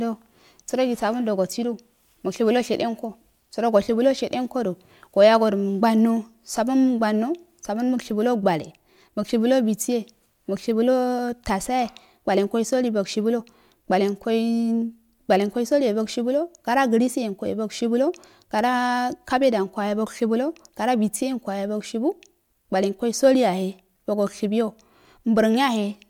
sərogi sabundo sido mugshibuho shede nko sərososhuuulo shede nkodo goyagodo mugmbano sabun mugmbano mug shibulo bisi ye mugshibulo tasaye gwelen ko soli bogi hhulalo gwalenlo gbualenko ibola bongshiib uha gorra gələsəyenko e bogshibulo gara kabat arikoyehe bogshibulo bisiyeno yahe mushibu awale nkolsholi yahe bogo shibiyo mbrəngya yahe